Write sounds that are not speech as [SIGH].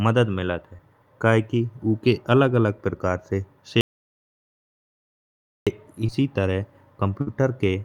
मदद मिलत है। कइ के उनके अलग अलग प्रकार से सेव [HESITATION] इसी तरह कंप्यूटर के